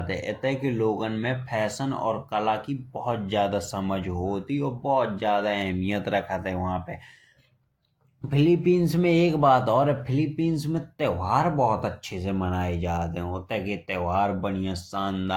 है। इत्ते के लोगन में फैशन और कला की बहुत ज़्यादा समझ होत। ही और बहुत ज़्यादा अहमियत रखत है वहाँ पे। फिलिपिन्स में एक बात और है फिलिपिन्स में त्योहार बहुत अच्छे से मनाये जात है। उत्ते के त्योहार बढ़िया सन्दर